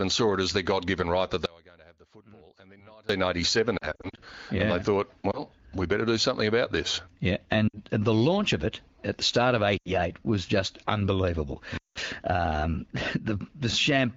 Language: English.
saw it as their God given right that they 1987 happened, yeah. and they thought, well, we better do something about this. Yeah, and the launch of it at the start of '88 was just unbelievable. Mm. Um, the, the champagne